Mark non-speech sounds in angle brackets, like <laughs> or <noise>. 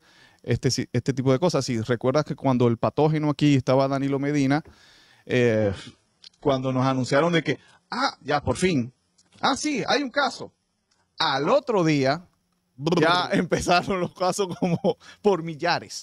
este, este, tipo de cosas? Si recuerdas que cuando el patógeno aquí estaba Danilo Medina, eh, cuando nos anunciaron de que, ah, ya por fin, ah, sí, hay un caso. Al otro día, ya <laughs> empezaron los casos como por millares.